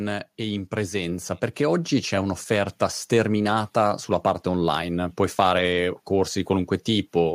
e in presenza? Perché oggi c'è un'offerta sterminata sulla parte online, puoi fare corsi di qualunque tipo.